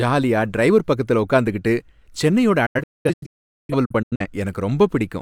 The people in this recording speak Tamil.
ஜாலியா டிரைவர் பக்கத்துல உக்காந்துக்கிட்டு சென்னையோட அழக ரசிச்சுக்கிட்டே டிராவல் பண்ண எனக்கு ரொம்ப பிடிக்கும்.